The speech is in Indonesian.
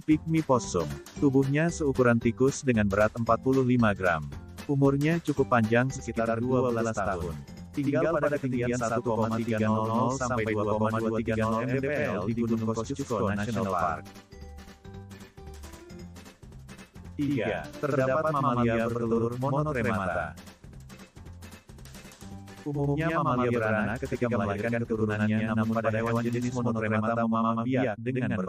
Pygmy Possum. Tubuhnya seukuran tikus dengan berat 45 gram. Umurnya cukup panjang sekitar 12 tahun. Tinggal pada ketinggian 1,300 sampai 2,230 mdpl di Gunung Kosciusko National Park. 3. Terdapat mamalia bertelur, monotremata. Umumnya mamalia beranak ketika melahirkan keturunannya namun pada hewan jenis monotremata memamah biak dengan